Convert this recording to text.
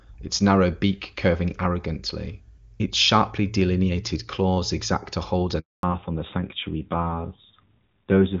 its narrow beak curving arrogantly, its sharply delineated claws exact a hold and half on the sanctuary bars. Those of